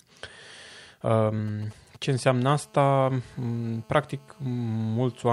Um, ce înseamnă asta? Mm, practic, mulți